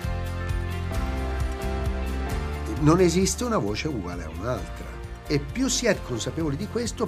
Non esiste una voce uguale a un'altra e più siete consapevoli di questo,